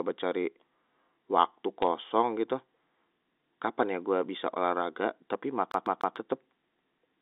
coba cari waktu kosong gitu, kapan ya gua bisa olahraga tapi makan cepet